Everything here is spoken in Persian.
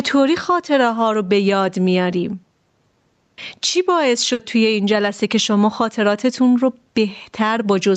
چطوری خاطره ها رو به یاد میاریم؟ چی باعث شد توی این جلسه که شما خاطراتتون رو بهتر با